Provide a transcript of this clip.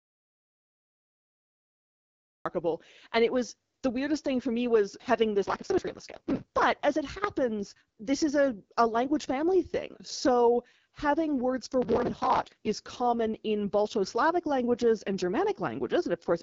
remarkable. And it was the weirdest thing for me was having this lack of symmetry on the scale. Hmm. But as it happens, this is a, a language family thing. So having words for warm and hot is common in Balto Slavic languages and Germanic languages. And of course,